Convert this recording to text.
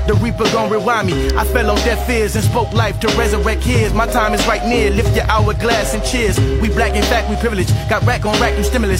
the Reaper gon' rewind me. I fell on deaf ears and spoke life to resurrect kids. My time is right near, lift your hourglass and cheers. We black, in fact, we privileged. Got rack on rack, through stimulus.